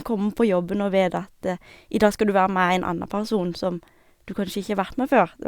komme på jobben og vite at i dag skal du være med en anna person som du kanskje ikke har vært med før, det